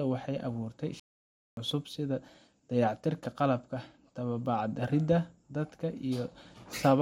waxay abuurtay cusub sida dayactirka qalabka, tababarida dadka ku sabab